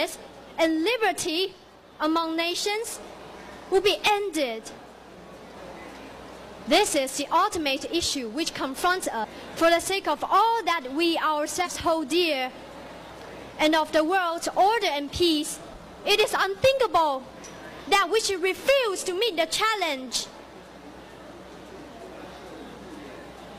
and liberty among nations will be ended. This is the ultimate issue which confronts us. For the sake of all that we ourselves hold dear, and of the world's order and peace, it is unthinkable that we should refuse to meet the challenge.